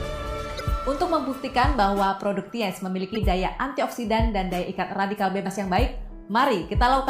Untuk membuktikan bahwa produk Ties memiliki daya antioksidan dan daya ikat radikal bebas yang baik, mari kita lakukan